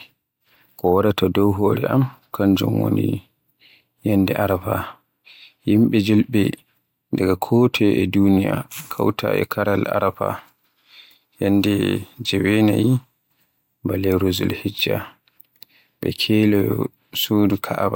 ko waraata dow hore am kanjum woni ñyande Arafa. Yimɓe julɓe daga kotoye e Duniya kawta e laaral Arafa, ñyande jewenayi ba lewru Zulhijja. Ɓe keloyo suudu Ka'aba